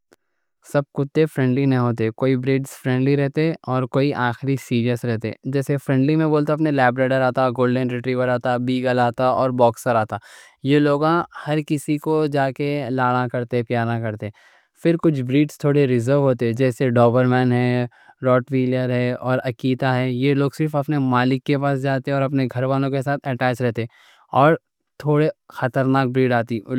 سب کتے فرنڈلی نہیں ہوتے۔ کوئی بریڈز فرنڈلی رہتے اور کوئی سیریس رہتے۔ جیسے فرنڈلی میں بولتے اپنے لیبراڈور آتا، گولڈن ریٹریور آتا، بیگل آتا اور باکسر آتا۔ یہ لوگا ہر کسی کو جا کے لانا کرتے، پیار کرتے۔ پھر کچھ بریڈز تھوڑے ریزرو ہوتے جیسے ڈوبرمین ہے، روٹ ویلر ہے اور اکیتا ہے۔ یہ لوگ صرف اپنے مالک کے پاس جاتے اور اپنے گھر والوں کے ساتھ اٹیچ رہتے۔ اور تھوڑے خطرناک بریڈز آتی، وہ